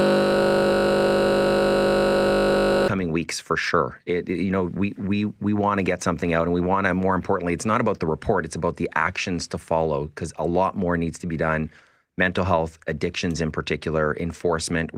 coming weeks for sure. It, it, you know, we we we want to get something out, and we want to. More importantly, it's not about the report; it's about the actions to follow, because a lot more needs to be done mental health, addictions in particular, enforcement,